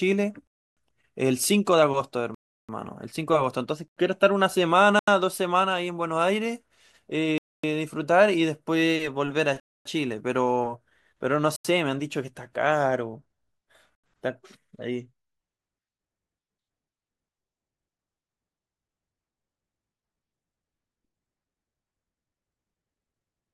Chile el 5 de agosto, hermano. El 5 de agosto. Entonces quiero estar una semana, dos semanas ahí en Buenos Aires, eh, disfrutar y después volver a Chile. Pero, pero no sé, me han dicho que está caro. Está ahí.